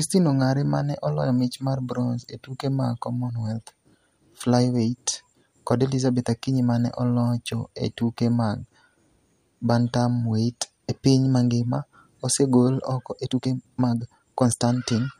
Christine Ongare ma ne oloyo mich mar bronze e tuke mag Commonwealth flyweight kod Elizabeth Akinyi ma ne olocho e tuke mag bantamweight e piny mangima, osegol oko e tuke mag Konstantin